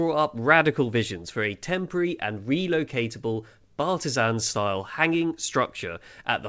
up radical visions for a temporary and relocatable Bartizan style hanging structure at the